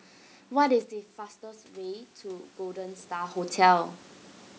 what is the fastest way to Golden Star Hotel